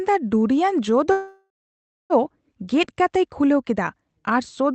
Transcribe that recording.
ᱰᱩᱨᱤᱭᱟᱱ ᱡᱚ ᱫᱚ ᱜᱮᱫ ᱠᱟᱛᱮᱭ ᱠᱷᱩᱞᱟᱹᱣ ᱠᱮᱫᱟ ᱟᱨ ᱥᱚᱼᱫᱚ